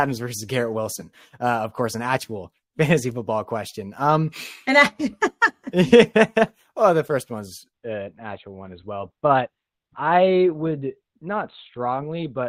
Adams versus Garrett Wilson. Uh, of course, an actual fantasy football question. Um, and I, yeah, well, the first one's an actual one as well, but I would not strongly, but